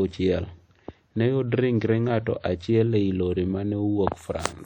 auchiel: Ne oyudi ringre ng'ato achiel ei lori mane owuok France.